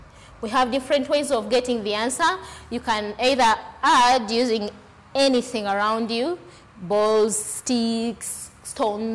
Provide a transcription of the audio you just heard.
We have different ways of getting the answer. You can either add using anything around you, balls, sticks, stones,